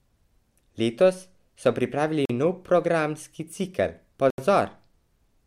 Letos so pripravili nov programski cikel Pozor!